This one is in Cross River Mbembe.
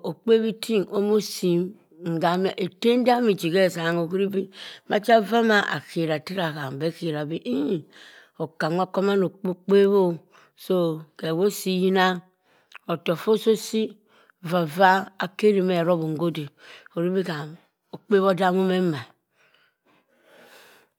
okpebhi ting amo sin nhama etem damiji hezangha ohuri bii macha vaa ma khera tara ham beh khera bii inyi oka nwa kwaman okpa okpebhe o. tina so khewosii yina, otok ffa ossi yina vavah beh rubhim hode. ohuribi ham okpabha odamum ema e.